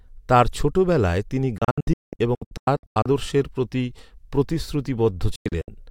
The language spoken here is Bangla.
তার ছোট বেলায়, তিনি গান্ধী এবং তার আদর্শের প্রতি প্রতিশ্রুতিবদ্ধ ছিলেন।